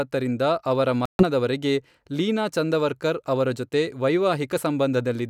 ಎಂಬತ್ತರಿಂದ ಅವರ ಮರಣದವರೆಗೆ ಲೀನಾ ಚಂದವರ್ಕರ್ ಅವರ ಜೊತೆ ವೈವಾಹಿಕ ಸಂಬಂಧದಲ್ಲಿದ್ದರು.